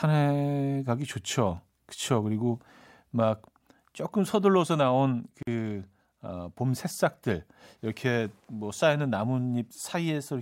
산에 가기 좋죠. 그쵸. 그리고 막 조금 서둘러서 나온 그, 어, 봄 새싹들, 이렇게 뭐 쌓여있는 나뭇잎 사이에서